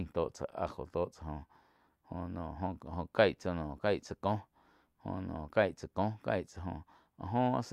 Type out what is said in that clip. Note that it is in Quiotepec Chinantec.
tó tsáh ajo tó tsáh jo-jo caí tsáh noh cai tsa kóh joh noh caíg tsáh kóh áh joh áh